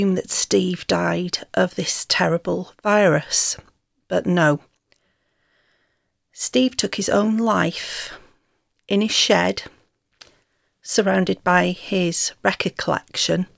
that Steve died of this terrible virus, but no. Steve took his own life in his shed, surrounded by his record collection